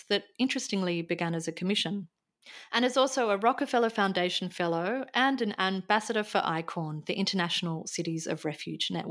that interestingly began as a commission. And is also a Rockefeller Foundation Fellow and an ambassador for ICORN, the International Cities of Refuge